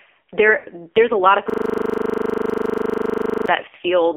there there's a lot of that feel the